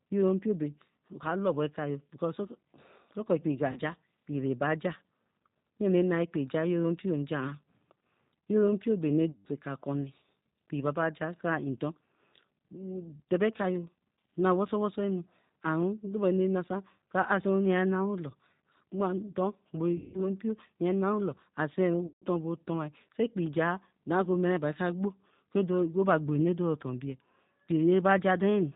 oro mpio bae do bo kayo, eko ekpee ka ja, kpee ba ja, anu ra na kpee ja oroo mpio oro mpio jian. Oro mpio ba anu ra so konee kpee baba jar. Oro mpio ba anu ra do so konee kpee baba jar. Tebe kayo na woso woso kra banu ra nasan kra asun loo asanu. Sai kpee jah ra kpo ra gbo ra do otombia. kpee baba ja den anu,